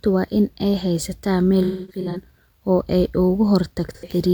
waa in ay haysataa meel ku filan oo ay uga hortagto